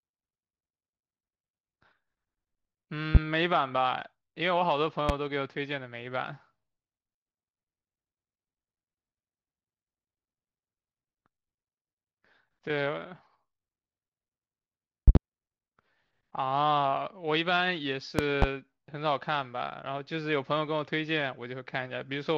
嗯，美版吧，因为我好多朋友都给我推荐的美版。对，啊，我一般也是很少看吧，然后就是有朋友跟我推荐，我就会看一下。比如说